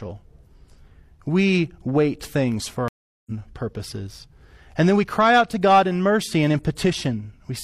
We wait things for own purposes. And then we cry out to God in mercy and in petition. We